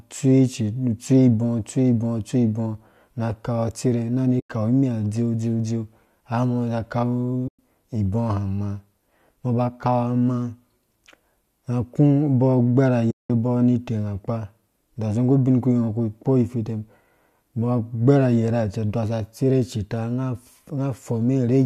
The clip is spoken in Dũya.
tsuiwe ci tsuwe ibɔɔtsuwe ibɔɔ na kau atsirhe na nĩ kau nĩ haĩhã dziu dziu dziu har mbɔ za kau ibɔɔ hã mãã mbɔ ba za kau amãã na ku abɔ gɛrh ayerhe abo nĩ teng akpa dɔsu gũ binkpi ngɔ ku kpo ifitem abo gbɛrh ayerha cɛ dɔsa tsire icita nã abĩ ngã fɔme arhege